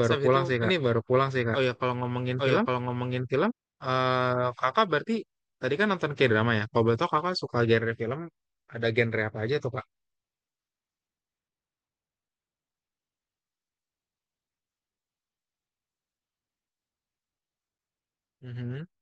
habis itu ini baru pulang sih Kak. Oh ya kalau ngomongin film, eh, Kakak berarti tadi kan nonton K-drama ya? Kalau betul Kakak suka genre film, ada genre apa aja tuh Kak? Mhm.